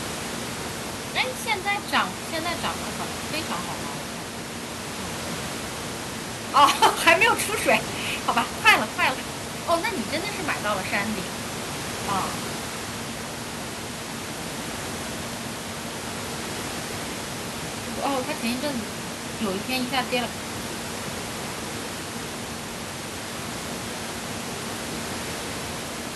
哎，现在涨，现在涨得很非常好吗？我看最近，嗯，特斯拉哦，还没有出水，好吧，快了，快了。哦，那你真的是买到了山顶啊！哦，他前一阵子有一天一下跌了百分之七，是吧？我看有一有一天，